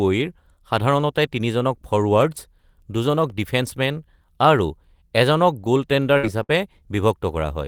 খেলুৱৈৰ সাধাৰণতে তিনিজনক ফ’ৰৱাৰ্ডছ্, দুজনক ডিফেন্স মেন আৰু এজনক গোলটেণ্ডাৰ হিচাপে বিভক্ত কৰা হয়।